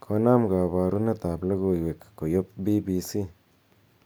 konon koborunet ab logoiwek koyop b.b.c